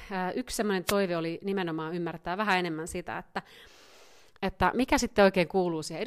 äh, yksi semmoinen toive oli nimenomaan ymmärtää vähän enemmän sitä, että, että mikä sitten oikein kuuluu siihen